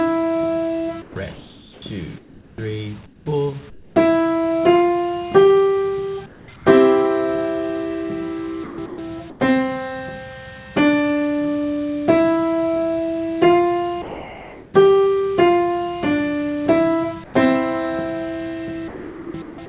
Rest, two, three, four.